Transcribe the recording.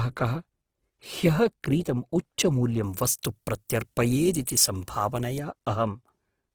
ग्राहकः ह्यः क्रीतम् उच्चमूल्यं वस्तु प्रत्यर्पयेदिति सम्भावनया अहं